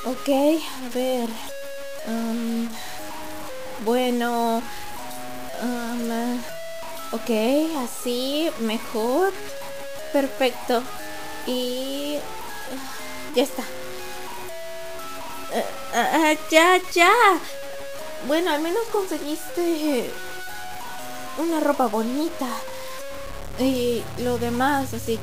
Ok, a ver. bueno. ok, así, mejor. Perfecto. Y... Ah, ya está. Eh, ah, ya, ya. Bueno, al menos conseguiste una ropa bonita y lo demás, así